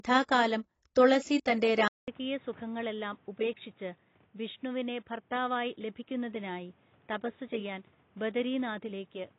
യഥാകാലം, തുളസി തൻ്റെ രാജകീയ സുഖങ്ങളെല്ലാം ഉപേക്ഷിച്ച് വിഷ്ണുവിനെ ഭർത്താവായി ലഭിക്കുന്നതിനായി തപസ്സുചെയ്യാൻ ബദരീനാഥിലേക്ക്